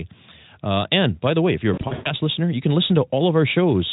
Uh, and by the way, if you're a podcast listener, you can listen to all of our shows